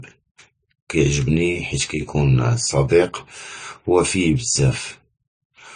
כַּיַּעְגְּבּנִי כִּיַּאש כַּיֻּקוּן סַדִיק וְפִי בְּזַבַּא,